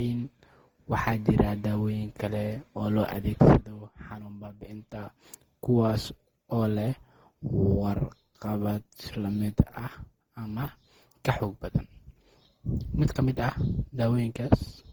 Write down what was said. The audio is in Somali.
waxaa jira dawooyin kale oo loo adeegsado xanuun baabi’inta kuwaas oo leh waxqabad la mid ah ama ka xoog badan. Mid ka mid ah daawooyinkaas